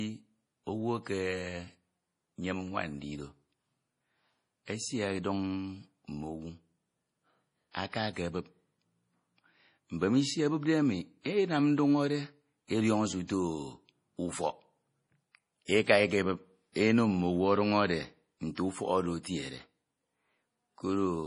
owu nkeyem nwan ndido. esi ọdoñ mmowu aka ekebup. mbemisi ebupde emi enam nduñọre ediọñọ uto ufok. Eka ekebup eno muomu eduñore nte ufọk oro etiede. koro